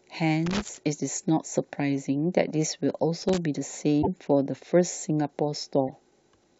hence it is not surprising that this will also be the same for the first Singapore store